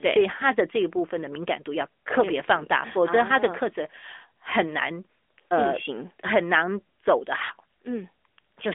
所以他的这个部分的敏感度要特别放大，否则他的课程很难进行，很难走得好。嗯。就